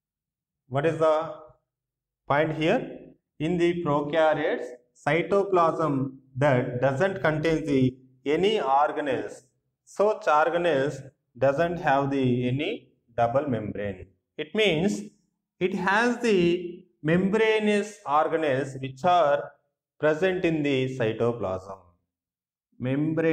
What is the point here? In the prokaryotes, cytoplasm that doesn't contain the any organelles. So, organelles doesn't have the any double membrane. It means it has the membranous organelles which are present in the cytoplasm membranous